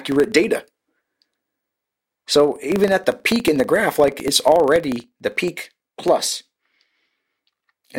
accurate data. So even at the peak in the graph, like it's already the peak plus.